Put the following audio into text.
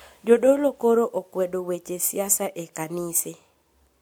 Jodolo koro okwedo weche siasa e kanise